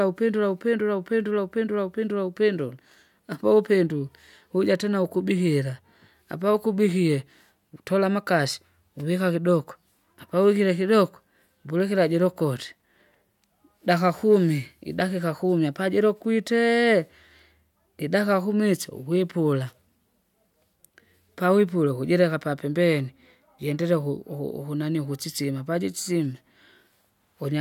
upindula upindula upindula upindula upindula upendula, apaupinduke, vuja tena ukubihila, apaukubilie, utola amakasi, uvika kidoko, apauvikile kidoko, bulikira jilokote, daka kumi, idakika kumi apajilokwite! idaka kumi isyo ukwipura. Pawipule ukujileka papembeni jendelee uku- uku- ukunanii ukusisima pajisisime,